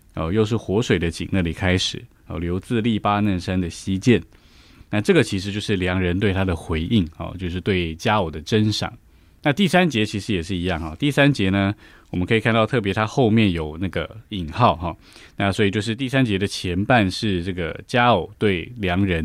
哦，又是活水的井那里开始，哦，流自利巴嫩山的西涧。那这个其实就是良人对他的回应，哦，就是对佳偶的珍赏。那第三节其实也是一样哈。第三节呢，我们可以看到特别它后面有那个引号哈。那所以就是第三节的前半是这个佳偶对良人